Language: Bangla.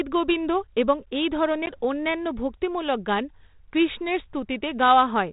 গীতগোবিন্দ এবং এই ধরনের অন্যান্য ভক্তিমূলক গান কৃষ্ণের স্তুতিতে গাওয়া হয়।